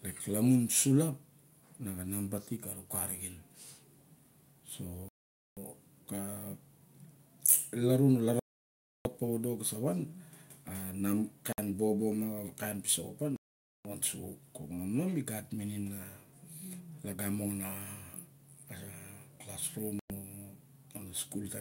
lek lamun sulap namba ti ga vaka arixen. So ka larun laravat povodo ga sa can a nam a kain bobo xa kain visok opa na vansu uk. Opa mi gat minin a alga mo a class room ma skul